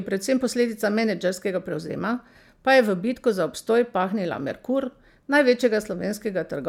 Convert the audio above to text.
predvsem posledica menedžerskega prevzema, pa je v bitko za obstoj pahnila Merkur, največjega slovenskega